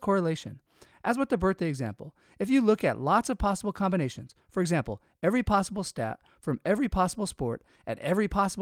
correlation. As with the birthday example, if you look at lots of possible combinations, for example, every possible stat from every possible sport at every possible